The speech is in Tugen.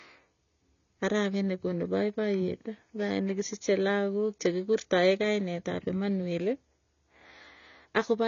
Araa ake nekonu paipayeti ko kae nekisiche lagook chekikurtoe kainet ap emanueli ako